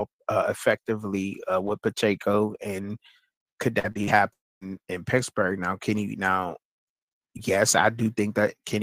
uh, effectively uh, with Pacheco and could that be happening in Pittsburgh now can you now yes I do think that Kenny